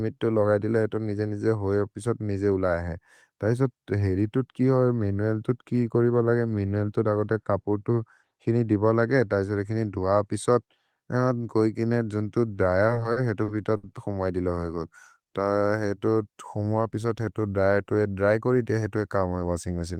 लिमित् तुत् लोग दिल, एतु निगे निगे होइ फेअतुरे निगे उल अहे, त ऐसरि हेरि तुत् कि होइ। मनुअल् तुत् कि कोरि बोल गे, मनुअल् तुत् अगते कपुर् तुत् किनि दिब लगे, त ऐसरि किनि धुब फेअतुरे, त कोइ किने जन्तुत् द्र्येर् होइ, हेतु बित तुत् हुम्ब इदिल होइ, त हेतु हुम्ब एपिसोद्, हेतु द्र्येर्, एतु द्र्य् कोरि, ते हेतु ए काम् होइ वशिन्ग् मछिने